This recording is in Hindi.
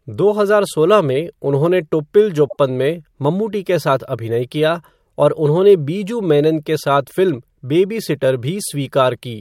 दो हजार सोलह में, उन्होंने टोप्पील जोप्पन में मम्मूट्टी के साथ अभिनय किया, और उन्होंने बीजू मेनन के साथ फ़िल्म बेबी सिटर भी स्वीकार की।